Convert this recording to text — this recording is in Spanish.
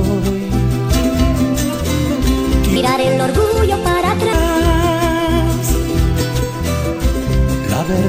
Tirar el orgullo para atrás. La